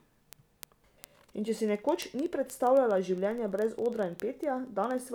In če si nekoč ni predstavljala življenja brez odra in petja, danes